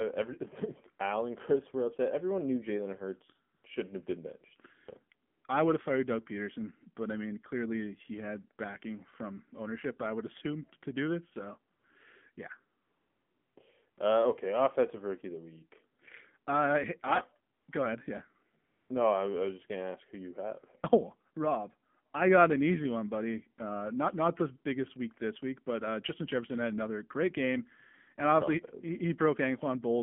Every Al and Chris were upset. Everyone knew Jalen Hurts shouldn't have been benched. So. I would have fired Doug Pederson, but I mean, clearly he had backing from ownership. I would assume to do this. So, yeah. Uh, okay, offensive rookie of the week. Uh, I uh, go ahead. Yeah. No, I, I, was just gonna ask who you have. Oh, Rob, I got an easy one, buddy. Uh, not not the biggest week this week, but uh, Justin Jefferson had another great game. And obviously, oh, he, he broke Anquan